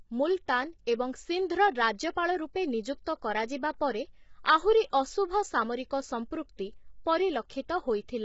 ମୁଲତାନ ଏବଂ ସିନ୍ଧ୍ ର ରାଜ୍ୟପାଳ ରୂପେ ନିଯୁକ୍ତ କରାଯିବା ପରେ, ଆହୁରି ଅଶୁଭ ସାମରିକ ସଂପୃକ୍ତି ପରିଲକ୍ଷିତ ହୋଇଥିଲା